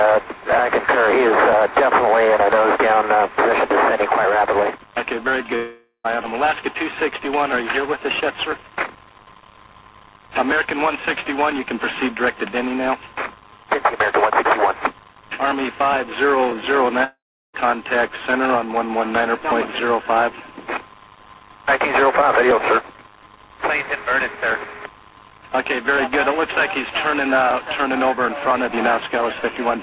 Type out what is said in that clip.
Uh, I concur. He is uh, definitely in a nose-down uh, position descending quite rapidly. Okay, very good. eye on him. Alaska 261, are you here with us yet, sir? American 161, you can proceed direct to Denny now. Denny, American 161. Army 50094 to contact center on 119.05. 1905, radio, sir. Plane's inverted, sir. Okay, very good. It looks like he's turning uh, turning over in front of you now, SkyWest